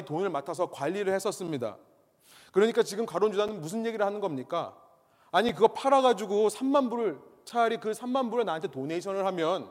돈을 맡아서 관리를 했었습니다. 그러니까 지금 가론 유다는 무슨 얘기를 하는 겁니까? 아니 그거 팔아가지고 3만 불을 차라리 그 3만 불을 나한테 도네이션을 하면